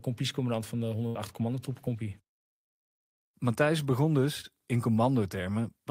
kompiescommandant eh, van de 108 commandotroep Matthijs begon dus, in commandotermen,